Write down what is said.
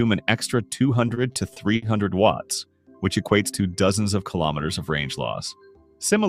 an extra 200 to 300 watts, which equates to dozens of kilometers of range loss. Similarly,